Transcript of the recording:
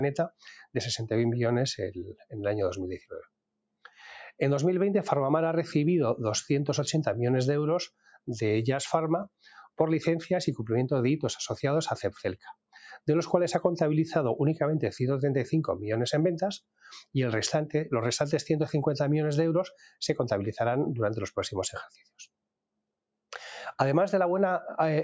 neta de 61 millones en el año 2019. En 2020, Farmamar ha recibido 280 millones de euros de Jazz Pharma por licencias y cumplimiento de hitos asociados a Cepcelca, de los cuales ha contabilizado únicamente 135 millones en ventas y el restante, los restantes 150 millones de euros se contabilizarán durante los próximos ejercicios. Además de la buena eh,